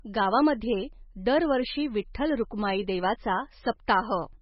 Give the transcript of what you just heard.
गावामध्ये दरवर्षी विठठ्ल रुक्माई देवाचा सप्ताह